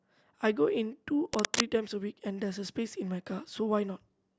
I go in two or three times a week and there's space in my car so why not